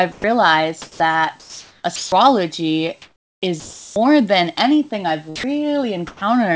I've realized that astrology is more than anything I've really encountered